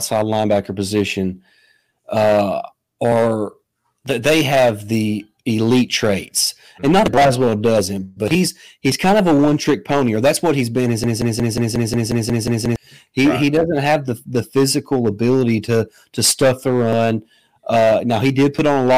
outside linebacker position, uh, are that they have the elite traits and not Braswell doesn't, but he's he's kind of a one trick pony, or that's what he's been his He right. he doesn't have the the physical ability to to stuff the run. Uh, now he did put on a lot